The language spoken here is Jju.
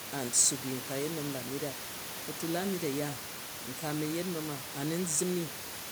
a ntssup ni nkpa yet nom lamit a, ka̱tuk lamit uyan n ka̱mi yet nom a mi zzʉm